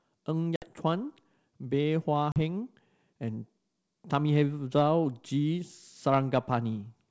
Ng Chuan Bey Hua Heng and Thamizhavel G Sarangapani